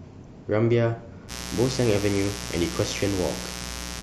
Rumbia Bo Seng Avenue and Equestrian Walk